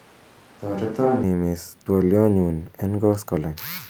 toreton imis twolyonyun en koskolen